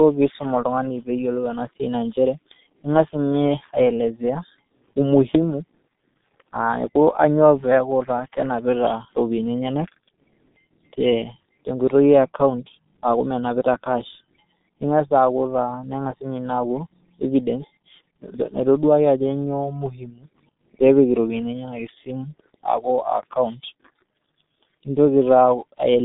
pisum oltungani peyiolou ena siai naa nchere ngas inye aelezea ,umuhimu Ajo kainyioo kenapita iropiyian enyenak te tenkoitoi e account aaku menapita cash nengas Ina aaku evidence naitoduaya Ajo kainyioo muhimu pepik iropiyian enyenak esimu